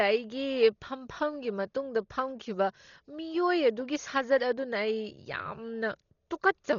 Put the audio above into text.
ꯑꯩꯒꯤ ꯐꯝꯐꯝꯒꯤ ꯃꯇꯨꯡꯗ ꯐꯝꯈꯤꯕ ꯃꯤꯑꯣꯏ ꯑꯗꯨꯒꯤ ꯁꯥꯖꯠ ꯑꯗꯨꯅ ꯑꯩ ꯌꯥꯝꯅ ꯇꯨꯀꯠꯆꯕ